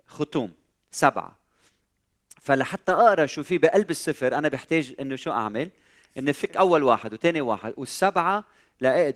ختوم سبعه فلحتى اقرا شو في بقلب السفر انا بحتاج انه شو اعمل؟ اني فك اول واحد وثاني واحد والسبعه لاقدر